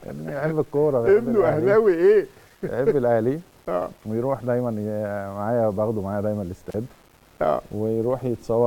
بيحب الكوره ابنه اهلاوي ايه؟ بيحب الاهلي اه ويروح دايما معايا باخده معايا دايما الاستاد اه ويروح يتصور